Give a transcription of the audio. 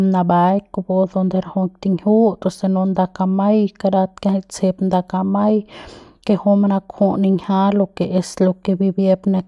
naba'aik kupu donde rajuik tinjiut o se no nda kamay karat kiajay tsejep nda kamay que juy mnaakju ninjia lo que es lo que bibiep ne